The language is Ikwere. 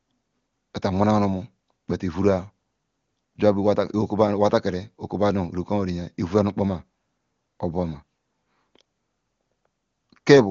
okwa e ma lam rumu eve ru juwu bu nwalakiri okubadu ruka river eve ra ru nkpo ma obu-oma Ki bu